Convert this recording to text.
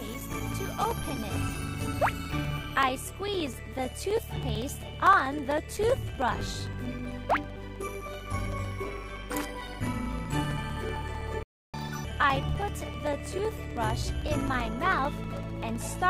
to open it. I squeeze the toothpaste on the toothbrush. I put the toothbrush in my mouth and start